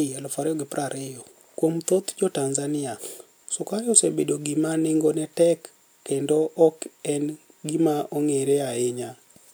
2020 Kuom thoth jo Tanizaniia, sukari osebed gima ni enigoni e tek kenido ok eni gima onigere ahiya